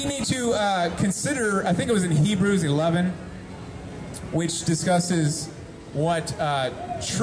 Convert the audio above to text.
need to uh, consider, I think it was in Hebrews 11, which discusses what uh, true